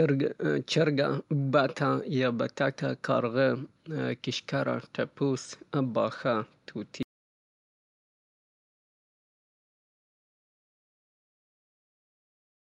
عقاب، قاز، کنري، توتکۍ، ټپوس، بته، هیلۍ،